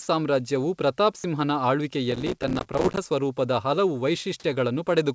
ಸಾಮ್ರಾಜ್ಯವು ಪ್ರತಾಪ್ ಸಿಂಹನ ಆಳ್ವಿಕೆಯಲ್ಲಿ ತನ್ನ ಪ್ರೌಢ ಸ್ವರೂಪದ ಹಲವು ವೈಶಿಷ್ಟ್ಯಗಳನ್ನು